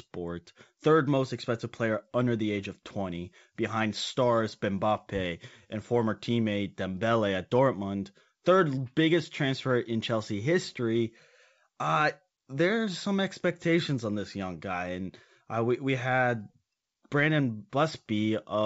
sport, third most expensive player under the age of 20, behind stars Mbappe and former teammate Dembele at Dortmund – third biggest transfer in Chelsea history. Uh, there's some expectations on this young guy. And uh, we, we had Brandon Busby of